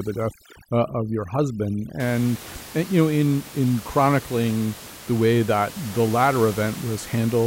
the death uh, of your husband. And, and, you know, in in chronicling the way that the latter event was handled